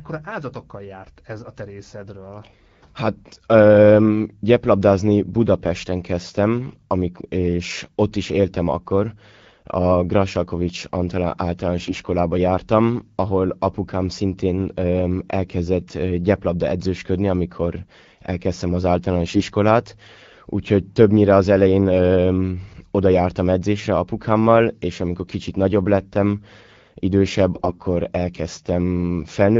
mekkora ázatokkal járt ez a terészedről? Hát öm, gyeplabdázni Budapesten kezdtem, amik, és ott is éltem akkor, a Grasakovics Antala általános iskolába jártam, ahol apukám szintén ö, elkezdett ö, gyeplabda edzősködni, amikor elkezdtem az általános iskolát, úgyhogy többnyire az elején ö, oda jártam edzésre apukámmal, és amikor kicsit nagyobb lettem, idősebb, akkor elkezdtem felnőtt